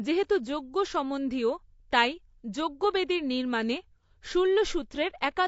যেহেতু যজ্ঞসমন্ধীয় তাই যজ্ঞবেদীর নির্মাণে শুল্বসূত্রের একান্ত